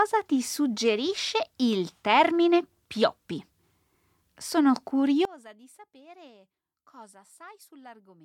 ti suggerisce il termine pioppi? Sono curiosa di sapere cosa sai sull'argomento.